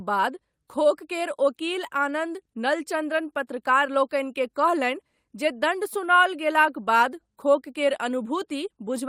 बाद, खोक केर ओकील आनन्द नलचन्द्रन, पत्रकारलोकनिकेँ कहलनि, जे दण्ड सुनाओल गेलाक बाद, खोक केर अनुभूति